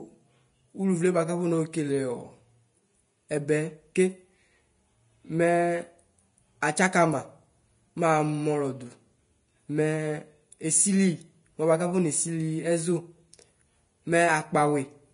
abuvle buaku afɔ nɔ keleɔ, ɛbɛke mɛ atsaka ma mɛ amɔlɔ du, mɛ esili mʋ anɛkeakɔ nesɩli ɛzo, mɛ akpawui